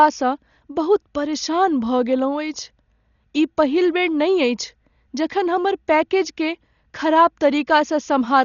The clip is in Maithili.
सेवासँ बहुत परेशान भऽ गेलहुँ अछि, ई पहिल बेर नहि अछि जखन हमर पैकेजकेँ खराब तरीकासँ सम्हारल